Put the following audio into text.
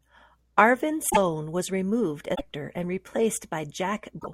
Arvin Sloane was removed as director and replaced by Jack